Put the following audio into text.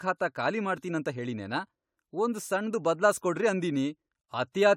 ಖಾತಾ ಖಾಲಿ ಮಾಡ್ತೀನಂತ ಹೇಳಿನೇನ, ಒಂದ್ ಸಣ್ದು ಬದ್ಲಾಸ್ಕೊಡ್ರಿ ಅಂದಿನಿ! ಅತೀ